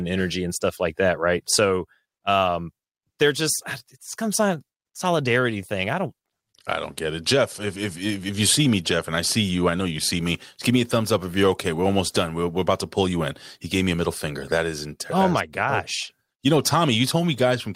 and energy and stuff like that, right? So um, they're just it's some solidarity thing. I don't I don't get it, Jeff. If, if if you see me, Jeff, and I see you, I know you see me. Just give me a thumbs up if you're okay. We're almost done. We're, we're about to pull you in. He gave me a middle finger. That is intense. Oh my gosh! You know, Tommy, you told me guys from